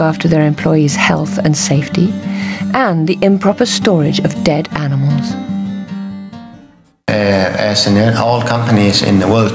after their employees' health and safety, and the improper storage of dead animals. Uh, as in all companies in the world,